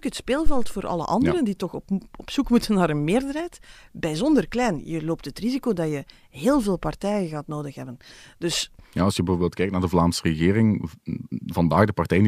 het speelveld voor alle anderen die toch op, op zoek moeten naar een meerderheid bijzonder klein. Je loopt het risico dat je heel veel partijen gaat nodig hebben. Dus ja, als je bijvoorbeeld kijkt naar de Vlaamse regering, vandaag de partijen die